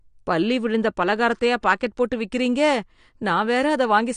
பல்லி விழுந்த பலகாரத்தையா பாக்கெட் போட்டு விக்குறீங்க, நான் வேற அத வாங்கி